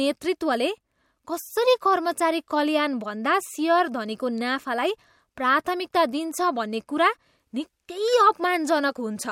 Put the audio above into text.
नेतृत्वले कसरी कर्मचारी कल्याणभन्दा सेयरधनीको नाफालाई प्राथमिकता दिन्छ भन्ने कुरा निकै अपमानजनक हुन्छ।